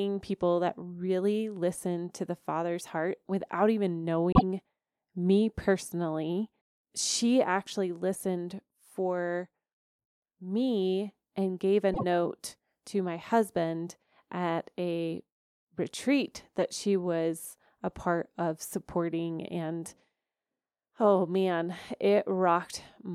people that really listened to the Father's heart without even knowing me personally. She actually listened for me and gave a note to my husband at a retreat that she was a part of supporting and oh man it rocked